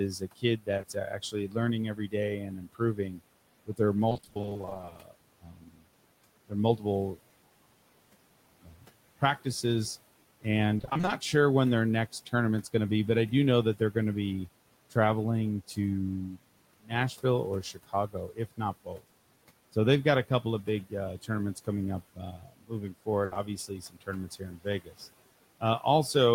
a kid that's actually learning every day and improving with their multiple uh, um, their multiple um, practices. And I'm not sure when their next tournament's going to be, but I do know that they're going to be traveling to Nashville or Chicago, if not both. So they've got a couple of big uh, tournaments coming up uh, moving forward. Obviously, some tournaments here in Vegas. Uh, also,